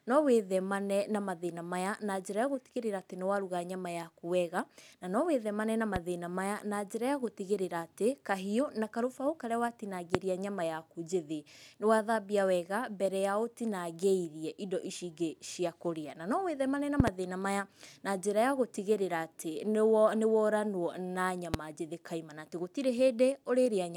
nowĩthemane na mathĩna maya na njĩra ya gũtigĩrĩra atĩ nĩwaruga nyama yaku wega, na nowĩthemane na mathĩna maya na njĩra gũtigĩrĩra atĩ kahiũ na karũbaũ karĩa watinangĩria nyama yaku njĩthĩ, nĩwathambia wega mbere ya ũtinangĩirie indo icio ingĩ cia kũrĩa, na nowĩthemane na mathĩna maya na njĩra ya gũtigĩrĩra atĩ nĩwo nĩworanwo na nyama njĩthĩ kaimana atĩ gũtirĩ hĩndĩ ũrĩrĩa